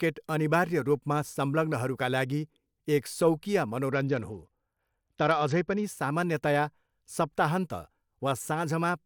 cricket अनिवार्य रूपमा संलग्नहरूका लागि एक सौकिया मनोरञ्जन हो तर अझै पनि सामान्यतया सप्ताहन्त वा साँझमा